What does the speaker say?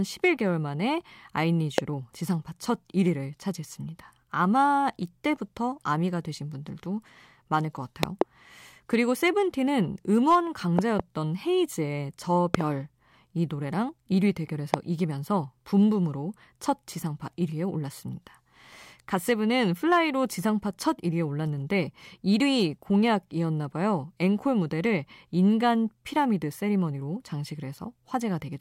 11개월 만에 아이니즈로 지상파 첫 1위를 차지했습니다. 아마 이때부터 아미가 되신 분들도 많을 것 같아요. 그리고 세븐틴은 음원 강자였던 헤이즈의 저 별 이 노래랑 1위 대결에서 이기면서 붐붐으로 첫 지상파 1위에 올랐습니다. 갓세븐은 플라이로 지상파 첫 1위에 올랐는데 1위 공약이었나 봐요. 앵콜 무대를 인간 피라미드 세리머니로 장식을 해서 화제가 되기도